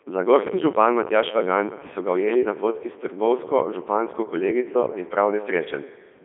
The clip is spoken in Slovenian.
Zagorski župan Matjaž Švagan, ki so ga ujeli na fotki s trbovsko župansko kolegico, je prav nesrečen.